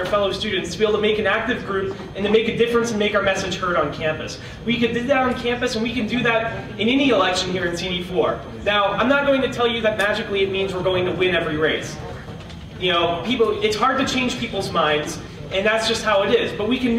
our fellow students to be able to make an active group and to make a difference and make our message heard on campus. We could do that on campus and we can do that in any election here in CD4. Now, I'm not going to tell you that magically it means we're going to win every race. You know, people, it's hard to change people's minds and that's just how it is, but we can